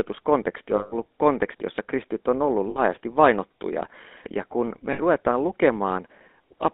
kirjoituskonteksti ollut konteksti, jossa kristit on ollut laajasti vainottuja. Ja kun me ruvetaan lukemaan